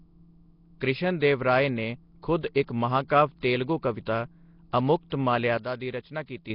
ਕ੍ਰਿਸ਼ਨ ਦੇਵ ਰਾਏ ਨੇ ਖੁਦ ਇੱਕ ਮਹਾਂਕਾਵਿ ਤੇਲਗੂ ਕਵਿਤਾ ਅਮੁਕਤਮਾਲਿਆਦਾ ਦੀ ਰਚਨਾ ਕੀਤੀ